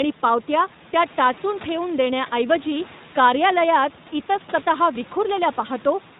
आणि पावत्या, त्या टाचून ठेवून देण्याऐवजी कार्यालयात इतस्तत विखुरलेल्या पाहतो